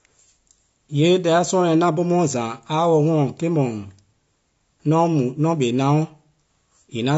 :Yee' deh-a 'sororn' :ne 'an 'bhorn 'on 'ye-a :za a 'ye-a dih 'worn-or eh-: 'dhu, :mor 'on mu 'on kpa 'nynior-', :yee' :mor